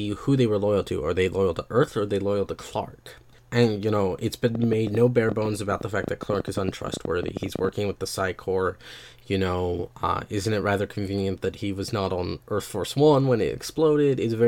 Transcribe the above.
who they were loyal to. Are they loyal to Earth or are they loyal to Clark? and you know it's been made no bare bones about the fact that Clark is untrustworthy. He's working with the Psi Corps. You know, uh, isn't it rather convenient that he was not on Earth Force One when it exploded? It's very